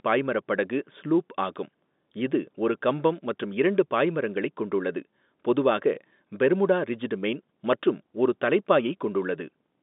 பாய்மரப் படகு ஸ்லூப் ஆகும், இது ஒரு கம்பம் மற்றும் இரண்டு பாய்மரங்களைக் கொண்டுள்ளது, பொதுவாக பெர்முடா ரிஜ்டு மெயின் மற்றும் ஒரு தலைப்பாயை கொண்டுள்ளது.